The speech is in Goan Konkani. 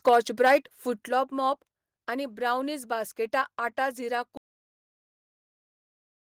स्कॉच ब्राईट फुटलॉक मॉप आनी ब्रावनीज बास्केट आटा झीरा